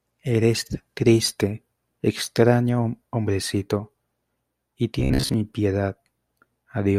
Eres triste, extraño hombrecito , y tienes mi piedad. Adiós